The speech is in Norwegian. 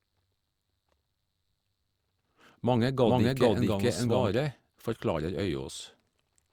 Mange gadd ikke engang å svare, forklarer Øyaas.